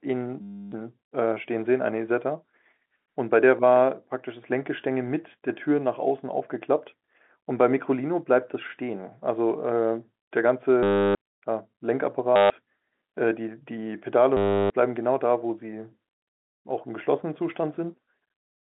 in München äh, stehen sehen, eine Isetta. Und bei der war praktisch das Lenkgestänge mit der Tür nach außen aufgeklappt. Und bei Microlino bleibt das stehen. Also äh, der ganze ja, Lenkapparat, äh, die, die Pedale bleiben genau da, wo sie auch im geschlossenen Zustand sind.